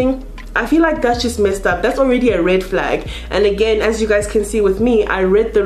I feel like that's just messed up. That's already a red flag. And again, as you guys can see with me, I read the